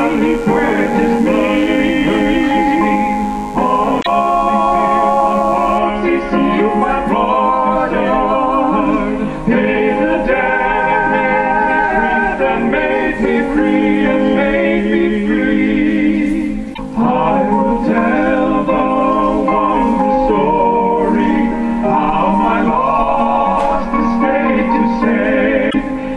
He purchased me. On cross He sealed my pardon, paid the debt, and made me free